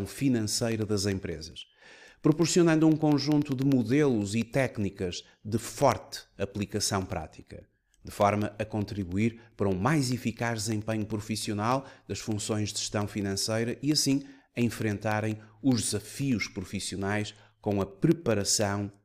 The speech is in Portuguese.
financeira das empresas, proporcionando um conjunto de modelos e técnicas de forte aplicação prática, de forma a contribuir para um mais eficaz desempenho profissional das funções de gestão financeira e assim a enfrentarem os desafios profissionais com a preparação